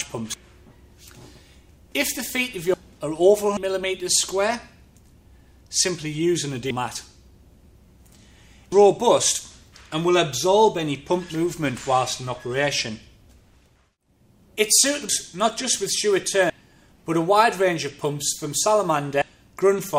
pumps If the feet of your are over millimeters square, simply use an additional mat. robust and will absorb any pump movement whilst in operation. It's suitable use not just with Stuart Turner, but a wide range of pumps from Salamander